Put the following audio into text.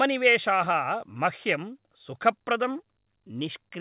निवेशाः मह्यं सुखप्रदं